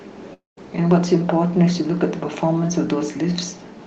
and what's important is to look at the performance of those lifts